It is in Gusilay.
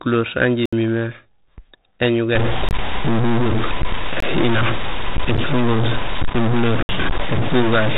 Sikuleer sanjé imimé éñugét, éjugeek, éhina, ékumbung, ébuleer, ékugay.